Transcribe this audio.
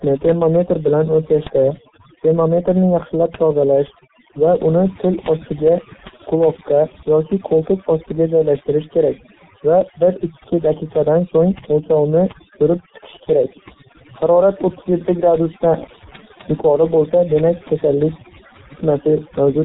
termometr bilan o'lchashda termometrni yaxshilab tozalash va uni til ostiga, quloqqa yoki qo'ltiq ostiga joylashtirish kerak va bir-ikki daqiqadan so'ng o'lchovni ko'rib chiqish kerak. Harorat o'ttiz yetti gradusdan yuqori demak kasallik istmasi mavjud